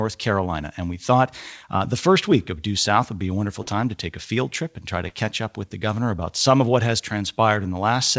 North Carolina. And we thought uh, the first week of Due South would be a wonderful time to take a field trip and try to catch up with the governor about some of what has transpired in the last